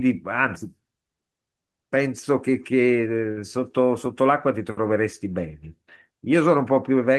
anzi, penso che, che, eh, sotto, sotto l'acqua ti troveresti bene. Io sono un po' più